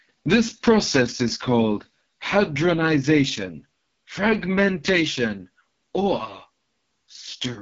This process is called "hadronization", "fragmentation", or